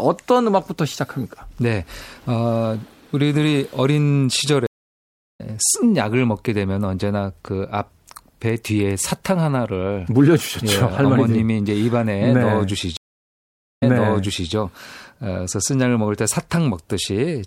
어떤 음악부터 시작합니까? 네. 어, 우리들이 어린 시절에 쓴 약을 먹게 되면 언제나 그앞 배 뒤에 사탕 하나를 물려주셨죠. 예, 어머님이 이제 입안에 네. 넣어주시죠. 어, 그래서 쓴 약을 먹을 때 사탕 먹듯이